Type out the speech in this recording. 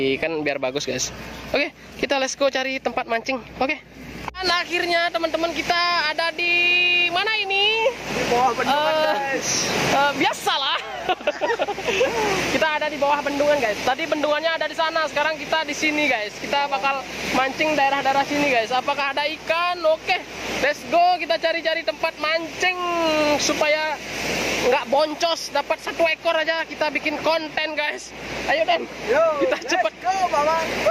kan biar bagus guys Oke, kita let's go cari tempat mancing. Oke. Dan akhirnya teman-teman kita ada di mana ini? Di bawah bendungan, uh, guys. Uh, biasalah. kita ada di bawah bendungan, guys. Tadi bendungannya ada di sana, sekarang kita di sini, guys. Kita bakal mancing daerah-daerah sini, guys. Apakah ada ikan? Oke. Let's go, kita cari-cari tempat mancing supaya nggak boncos dapat satu ekor aja kita bikin konten guys Ayo Den. Yo, kita cepet. bawah